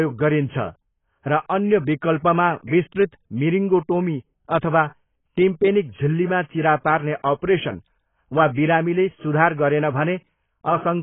प्रयोग गरिन्छ र अन्य विकल्पमा विस्तृत मिरिङ्गोटोमी अथवा टिम्पेनिक झिल्लीमा चिरा पार्ने अपरेसन वा बिरामीले सुधार गरेन भने